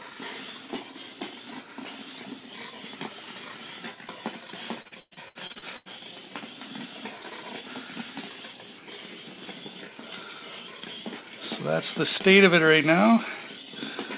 So that's the state of it right now.